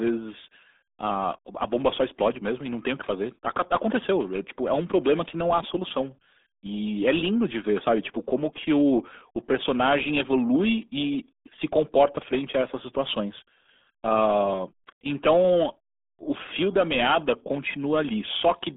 vezes a, a bomba só explode mesmo e não tem o que fazer. aconteceu, é, tipo, é um problema que não há solução. E é lindo de ver, sabe? Tipo, como que o, o personagem evolui e se comporta frente a essas situações. Uh, então, o fio da meada continua ali. Só que